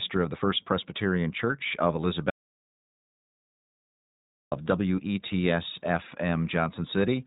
minister of the First Presbyterian Church of Elizabethton, of WETS FM Johnson City